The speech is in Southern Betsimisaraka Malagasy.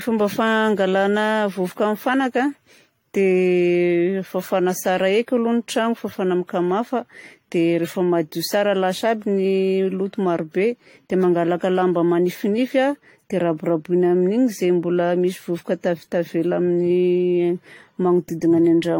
fomba fangalana vovoka amin'ny fanaka dia fafana tsara heko aloha ny tragno fafana tsara amin'ny kamafa. Dia rehefa madio tsara lasa aby ny loto marobe dia mangalaka lamba manifinify a dia raboraboina amin'iny izay mbola misy vovoka tavitavela amin'ny manodidina ny an-drano